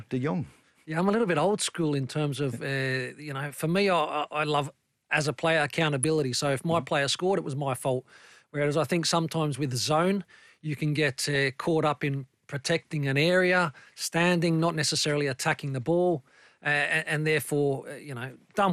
De Jong? Yeah, I'm a little bit old school in terms of, uh, you know, for me, I, I love as a player accountability. So if my mm-hmm. player scored, it was my fault. Whereas I think sometimes with zone, you can get uh, caught up in protecting an area, standing, not necessarily attacking the ball. Uh, and, and, therefore, uh, you know, done